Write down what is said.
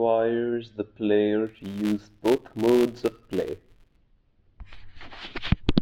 requires the player to use both modes of play.